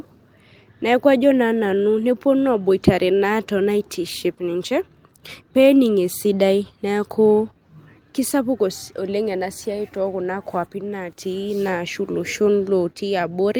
Neaku ajo naa nanu nepuonu abuoitare naa tonaitiship ninche peening' esidai, neaku keisapuk oleng' enasiai tookuna kuapi natii naashu loshon lotii abori